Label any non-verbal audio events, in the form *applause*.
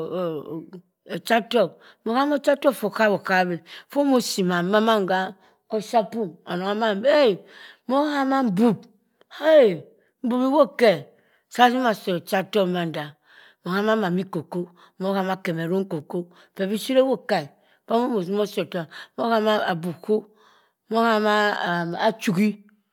*hesitation* ucha tokk amanu ucha tokk bungha uha nu ucha tokk foh okawo kaweh fumuh usi mangha oshapium onem he eh umughama ibob eh ebob ewokeh matina usi cha tokk dah moh ishama mma mi cocoa muh ohama cameron cocoa feh buh oshene ewoka peh muh oshiro owoka peh mu mo utimo usi otok omo ahama abub coh muh ohama achwuhi